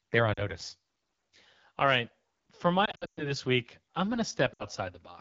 they're on notice. All right. For my ugly this week, I'm going to step outside the